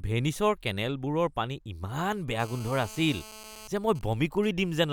ভেনিচৰ কেনেলবোৰৰ পানী ইমান বেয়া গোন্ধৰ আছিল যে মই বমি কৰি দিম যেন